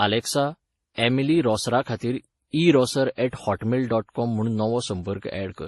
Alexa, Emily रॉसराखातीर ईरॉसर at Hotmail dot com म्हूण नवो संपर्क ऍड कर